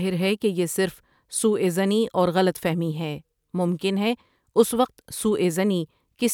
ہے کہ یہ صرف سوء ظنی اور غلط فہمی ہے ممکن ہے اس وقت سوء ظنی کسی